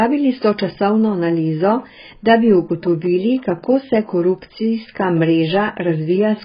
Uporabili so časovno analizo, da bi ugotovili, kako se korupcijska mreža razvija